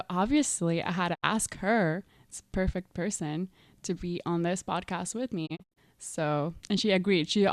obviously, I had to ask her, it's perfect person, to be on this podcast with me. So, and she agreed. She